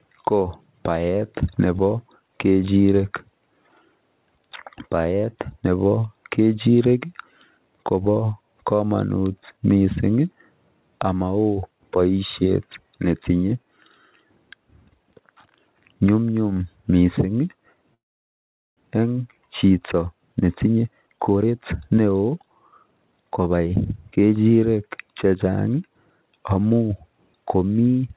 ko baeet nebo kechirek, baeet nebo kechirek kobo komonuut mising amaoo boishet netinye, nyumnyum mising iih en chito netinye koreet neoo kobai kechirek chanchang iih amuuun komii